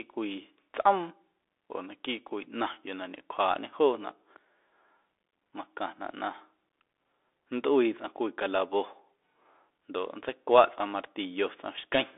cwii tsꞌoom oo naquiiꞌ cwii ꞌnaⁿ yuu na ñecwjaaꞌñe juunaꞌ macaⁿnaꞌ na nntꞌuii tsꞌaⁿ cwii calawo̱ ndoꞌ nntseicwaꞌ tsꞌaⁿ martillo tsꞌom xqueⁿnaꞌ